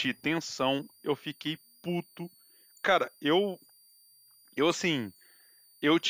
tensão, eu fiquei puto. Cara, eu. Eu, assim. Eu